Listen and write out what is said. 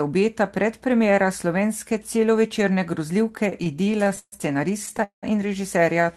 obeta predpremiera slovenske celovečerne grozljivke Idila scenarista in režiserja